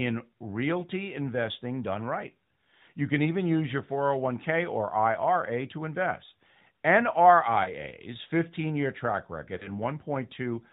in realty investing done right. You can even use your 401k or IRA to invest. NRIA's 15 year track record and $1.2